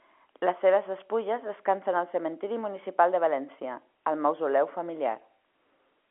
Les seues despulles descansen al Cementeri Municipal de València, al mausoleu familiar.